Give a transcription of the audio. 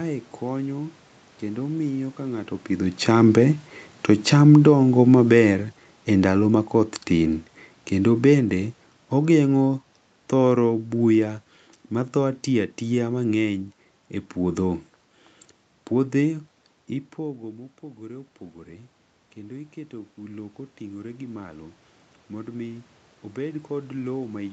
Mae konyo kendo miyo ka ng'ato opidho chambe, to cham dongo maber e ndalo makoth tin. Kendo bende ogeng'o thoro buya ma tho ti atiya mang'eny e puodho. Puothe ipogo mopogore opogore, kendo iketo lowo koting'ore gi malo. Mondo omi obed kod lowo mayom.